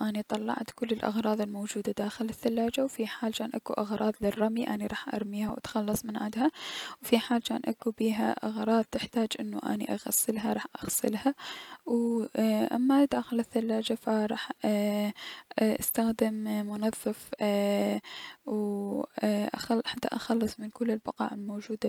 انو طلعت كل الأغراض الموجودة داخل الثلاجة، و في حال جان اكو اغراض للرمي اني راح ارميها و اتخلص من عدها و في حال جان اكو بيها اغراض تحتاج انو اغسلها راح اغسلها، وو اي اما داخل الثلاجة ف راح ايي- استخدم منظف ايي وو ايي- حتى اتخلص من كل البقع الموجودة داخل